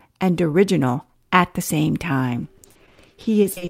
and original at the same time. He is a